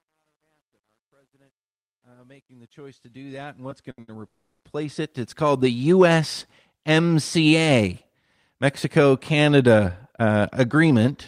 out of NAFTA. Our president uh, making the choice to do that, and what's going to replace it? It's called the USMCA, Mexico Canada uh, Agreement